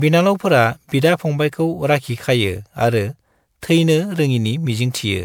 बिनानावफोरा बिदा/फंबायखौ राखि खायो आरो थैनो रोङिनि मिजिंथियो।